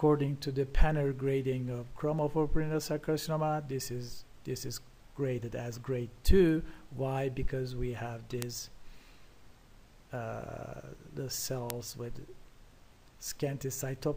according to the Paner grading of chromophobe carcinoma, this is this is graded as grade 2. Why? Because we have these uh, the cells with scanty